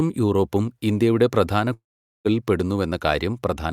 യൂറോപ്പും ഇന്ത്യയുടെ പ്രധാന കൂട്ടാളികളിൽപ്പെടുന്നുവെന്ന കാര്യം